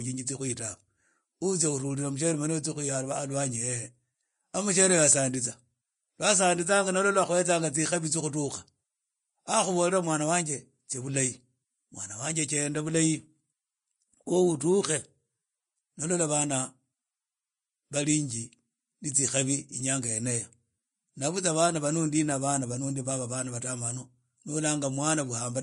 ujinji tsikhoi tawe utsia urhula mukhere tsikhoi ha lwanyi hehe aagh mushiere asanditsa lwa asanditsanga nil wo akhuhetsanga tsikhavi tsyo khudukha aagh akhobola mwan wange tsia bulahi mwana wange chenda bulahi kho udukhe na ulola bana khali ni tsingavi tasinyshi ininga yene eyo na butswa ban aba nu ndina bana badamanu ni olanga mwana